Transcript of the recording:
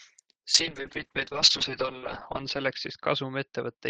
Siin võib mitmeid vastuseid olla, on selleks siis kasum ettevõtte